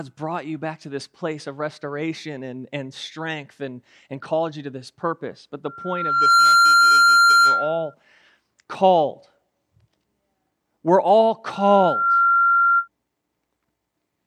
brought you back to this place of restoration and, and strength and, and called you to this purpose. But the point of this message is, is that we're all called we're all called,